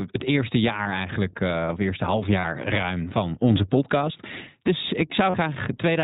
het eerste jaar eigenlijk, eh, of eerste halfjaar ruim van onze podcast. Dus ik zou graag